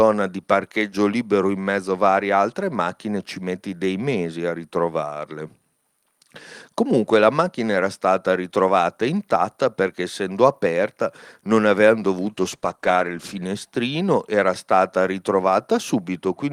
zona di parcheggio libero in mezzo a varie altre macchine ci metti dei mesi a ritrovarle. Comunque la macchina era stata ritrovata intatta perché essendo aperta non avevano dovuto spaccare il finestrino, era stata ritrovata subito, quindi